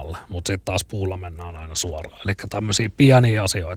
mutta sitten taas puulla mennään aina suoraan. Eli tämmöisiä pieniä asioita